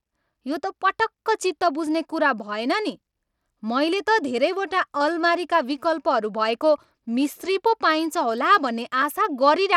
यो त पटक्क चित्त बुझ्ने कुरा भएन नि! मैले त धेरैवटा अलमारीका विकल्पहरू भएको मिस्त्री पो पाइन्छ होला भन्ने आशा गरिराखेको